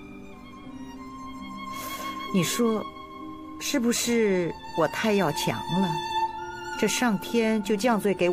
你说，是不是我太要强了？这上天就降罪给